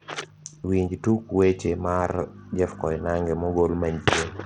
winj tuk wech mar jeff koinange mogol manyien